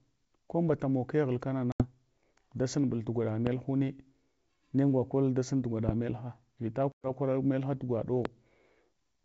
ke mbata mog keghal kanana, dasum bul tagwaɗa melhuni, ne gwa kdul dasun tu gwaɗu melha, vita kwara melha tugwaɗo,